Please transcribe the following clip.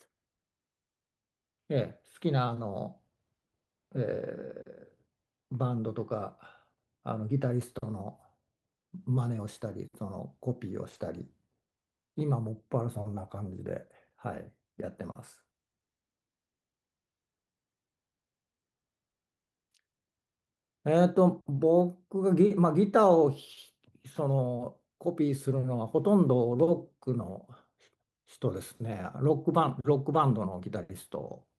ーえー好きなあの、えーバンドとかあのギタリストの真似をしたりそのコピーをしたり今もっぱらそんな感じで、はい、やってます。えっと、僕がギ、まあ、ギターをひそのコピーするのはほとんどロックの人ですね。ロックバン、ロックバンドのギタリスト